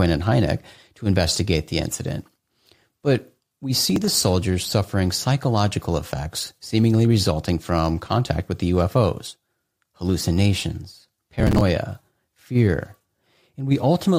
and Hynek, to investigate the incident. But we see the soldiers suffering psychological effects seemingly resulting from contact with the UFOs hallucinations, paranoia, fear. And we ultimately